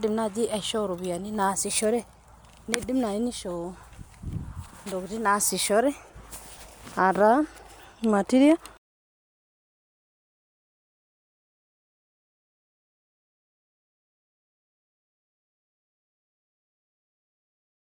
keidim enaa aji aishoo iropiyiani naashishore neidim nai neishoo intokitin naashishore aataa material